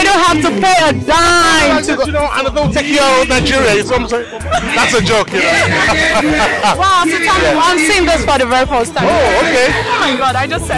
don't have to pay a dime. To go. You know, and they'll take you out of Nigeria. You know what I'm saying? That's a joke. You know? wow, I'm, I'm seeing this for the very first time. Oh, okay. Oh my god, I just said